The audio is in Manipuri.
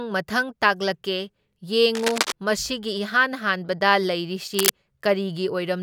ꯃꯊꯪ ꯇꯥꯛꯂꯛꯀꯦ, ꯌꯦꯡꯎ ꯃꯁꯤꯒꯤ ꯏꯍꯥꯟ ꯍꯥꯟꯕꯗ ꯂꯩꯔꯤꯁꯤ ꯀꯔꯤꯒꯤ ꯑꯣꯏꯔꯝꯗꯧ